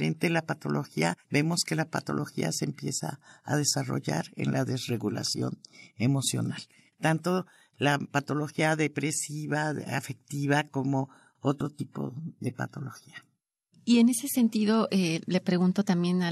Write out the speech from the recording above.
diferente la patología, vemos que la patología se empieza a desarrollar en la desregulación emocional. Tanto la patología depresiva, afectiva, como otro tipo de patología. Y en ese sentido, eh, le pregunto también a